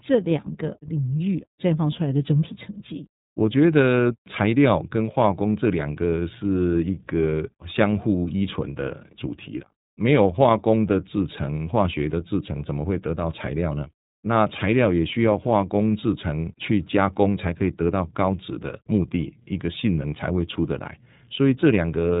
这两个领域绽放出来的整体成绩，我觉得材料跟化工这两个是一个相互依存的主题了。没有化工的制成，化学的制成怎么会得到材料呢？那材料也需要化工制成去加工，才可以得到高值的目的，一个性能才会出得来。所以这两个